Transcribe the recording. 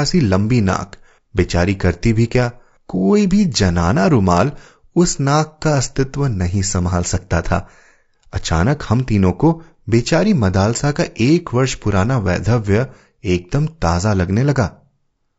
लंबी नाक बेचारी करती भी क्या कोई भी जनाना रुमाल उस नाक का अस्तित्व नहीं संभाल सकता था अचानक हम तीनों को बेचारी मदालसा का एक वर्ष पुराना वैधव्य एकदम ताज़ा लगने लगा